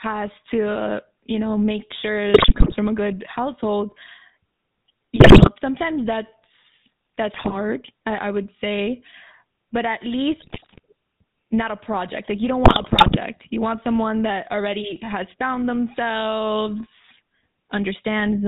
has to you know make sure she comes from a good household you know sometimes that's that's hard I, I, would say but at least not a project like you don't want a project you want someone that already has found themselves understands